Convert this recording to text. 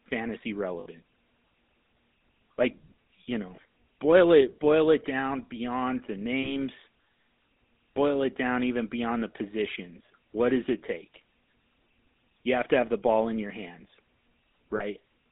fantasy relevant? like you know boil it boil it down beyond the names boil it down even beyond the positions what does it take you have to have the ball in your hands right